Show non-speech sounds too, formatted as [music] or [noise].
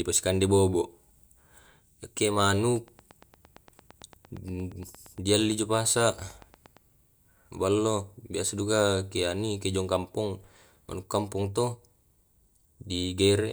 Nadipasikande bobo ke manuk [hesitation] dialli ju pasa ballo biasa duka ke ani ke jong kampong manuk kampong to digere